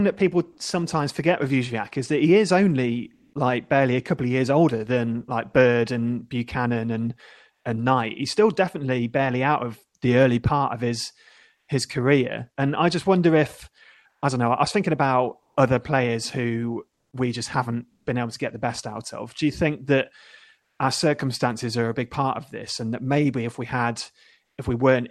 that people sometimes forget with Jozwiak is that he is only like barely a couple of years older than like Bird and Buchanan and and Knight. He's still definitely barely out of the early part of his his career. And I just wonder if I don't know, I was thinking about other players who we just haven't been able to get the best out of. Do you think that our circumstances are a big part of this, and that maybe if we had, if we weren't